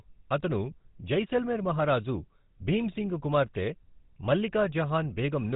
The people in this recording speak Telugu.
అతను జైసల్మేర్ మహారాజు భీమ్ సింగ్ కుమార్తె మల్లికా జహాన్ బేగంను